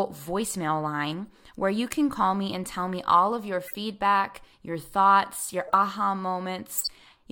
voicemail line where you can call me and tell me all of your feedback, your thoughts, your aha moments.